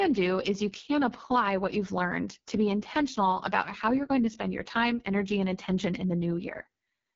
do is you can apply what you've learned to be intentional about how you're going to spend your time, energy, and attention in the new year.